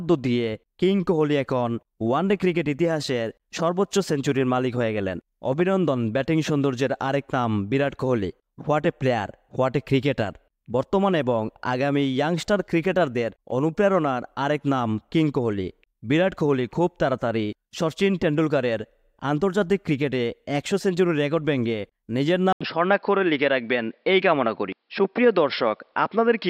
মধ্য দিয়ে কিং কোহলি এখন ওয়ানডে ক্রিকেট ইতিহাসের সর্বোচ্চ সেঞ্চুরির মালিক হয়ে গেলেন অভিনন্দন ব্যাটিং সৌন্দর্যের আরেক নাম Virat Kohli what a player what a cricketer বর্তমান এবং আগামী ইয়াংস্টার ক্রিকেটারদের অনুপ্রেরণার আরেক নাম কিং কোহলি বিরাট কোহলি খুব তাড়াতাড়ি শচীন টেন্ডুলকারের আন্তর্জাতিক ক্রিকেটে একশো সেঞ্চুরির রেকর্ড ভেঙে নিজের নাম স্বর্ণাক্ষরে লিখে রাখবেন এই কামনা করি সুপ্রিয় দর্শক আপনাদের কি